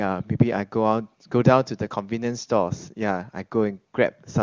ya maybe I go on go down to the convenience stores ya I go and grab